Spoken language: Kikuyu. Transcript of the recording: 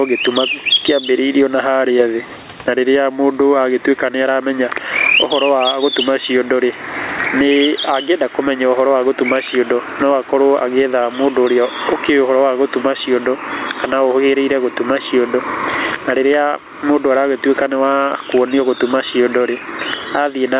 gĩtumagwo kĩambĩrĩirio na harĩa thĩ. Na rĩrĩa mũndũ agĩtuĩka nĩaramenya ũhoro wa gũtuma ciondo rĩ, nĩ angĩenda kũmenya ũhoro wa gũtuma ciondo no akorũo agĩetha mũndũ ũrĩa ũkĩũĩ ũhoro wa gũtuma kana ũhĩgĩrĩire gũtuma ciondo. Na rĩrĩa mũndũ aragĩtuĩka nĩ wa kuonio gũtuma ciondo rĩ, athiĩ na